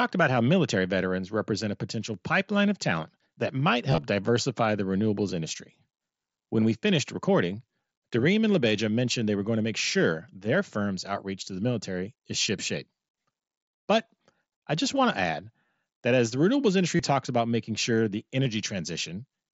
talked about how military veterans represent a potential pipeline of talent that might help diversify the renewables industry. When we finished recording, Dareem and Labeja mentioned they were going to make sure their firm's outreach to the military is shipshape. But I just want to add that as the renewables industry talks about making sure the energy transition